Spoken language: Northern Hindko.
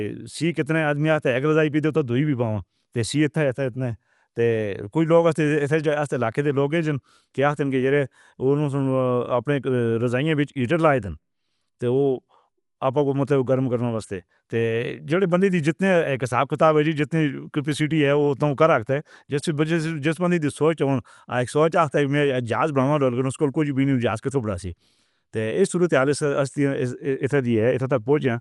سی کِتنے آدمی نیں تاں اک رضائی دوئی بھی پاؤ۔ تے سی اِتنا تیز اے۔ کوئی لوک آستے علاقے دے لوک نیں جنہاں کہندے نیں کہ جو اپݨیاں رضائیاں وچ ہیٹر لائے سن تاں اوہ اپݨے کوں گرم کرݨ واسطے۔ تے جِلے بندے بھی جِتنے کسان خطاب نیں جی جِتنی کیپیسٹی اے اُتنا کر سکدے جیویں جیس بندے دی سوچ ہووݨ سوچ آندا اے۔ میں جاج بنوانا اُسکوں کُجھ نئیں کِتنا وڈا اے یار۔ تے ایہ حالت اے تیاگ دی۔